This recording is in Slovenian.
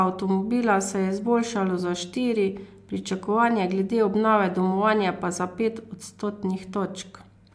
avtomobila se je izboljšalo za štiri, pričakovanje glede obnove domovanja pa za pet odstotnih točk.